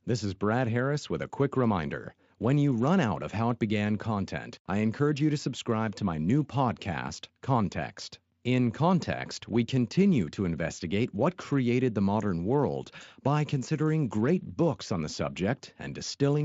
This is Brad Harris with a quick reminder. When you run out of How It Began content, I encourage you to subscribe to my new podcast, Context. In Context, we continue to investigate what created the modern world by considering great books on the subject and distilling